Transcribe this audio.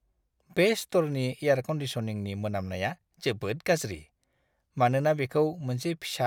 बे स्ट'रनि एयार कन्दिसनिंनि मोनामनाया जोबोद गाज्रि, मानोना बेखौ मोनसे फिसा